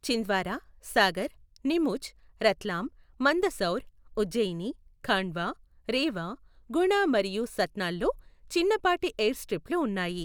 ఛింద్వారా, సాగర్, నీముచ్, రత్లామ్, మందసౌర్, ఉజ్జయిని, ఖాండ్వా, రేవా, గుణ మరియు సత్నాల్లో చిన్నపాటి ఎయిర్స్ట్రిప్లు ఉన్నాయి.